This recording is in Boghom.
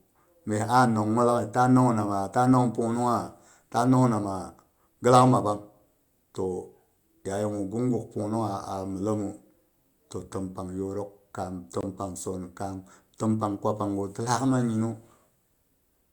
meh a nonghu laaghai ta nong nama ta nong pung nungha ghi lak mabbang to yayi gu ghim guk pungnungha a mhlemmu to tim pang yorok kam tim pang son kam tim pang kwa panggu ti lak manginnu,